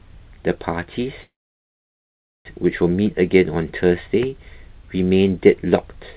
the parties which will meet again on Thursday remain deadlocked